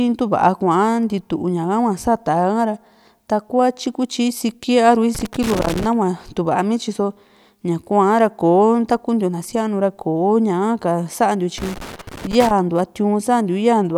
ntuuva kua a ntituña kahua sa táa ra takuatyi kutyi isiki ar isikilu ka nahua tuva mityi so ñakuara ko takuntiu na sianura koo ñaha ka santiu tyi yaantua tìu´n santiu yantua